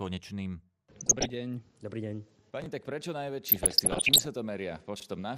Konečným. Dobrý deň. Dobrý deň. Pani, tak prečo najväčší festival? Čím sa to meria? Počtom